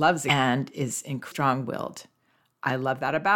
loves and is incredibly strong willed. I love that about